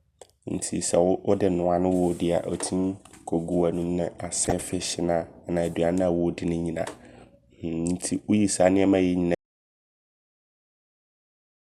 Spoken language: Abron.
Nti sɛ wode noa ne wɔɔdi a, ɔtim > kɔgu w'anum. Ne asɛe aduane no a wɔɔdi no nyinaa. Hmm nti woyi saa nnoɔma wei nyinaa